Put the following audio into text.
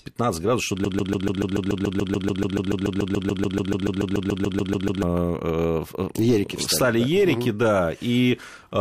градусов, что для Э, э, ерики встали. Встали да. ерики, угу. да, и